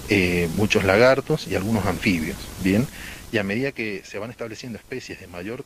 eh, muchos lagartos y algunos anfibios, ¿bien? Y a medida que se van estableciendo especies de mayor